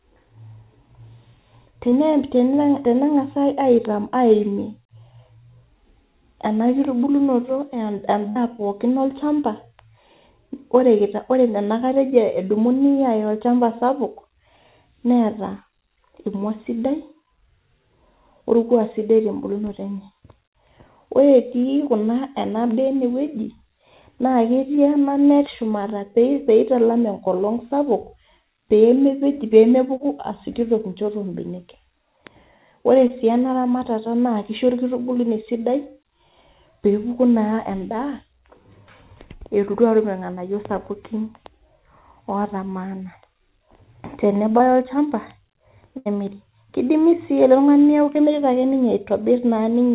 Teneng'asai aimie ena kitubulunoto endaa pookin olchamba, ore enakata ejo edumuni aya olchamba sapuk, neeta emua sidai, orkuak sidai tebulunoto enye. Ore si kuna enadaa enewueji, na ketii ena net peitalam enkolong sapuk, pemepej pemepuku asikitok enchoto obenek. Ore si ena ramatata na kisho orkitubulunyei sidai, pepuku naa endaa, elotu atum irng'anayio sapukin ota maana. Tenebaya olchamba, kidimi si ele tung'ani kimirita ake ninye aitobir naa ninye